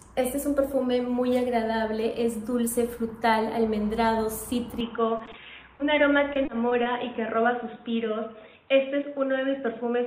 Este es un perfume muy agradable, es dulce, frutal, almendrado, cítrico, un aroma que enamora y que roba suspiros. Este es uno de mis perfumes más